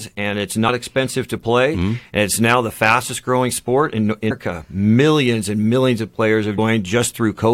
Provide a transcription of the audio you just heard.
and it's not expensive to play. Mm-hmm. And it's now the fastest growing sport in, in America. Millions and millions of players have joined just through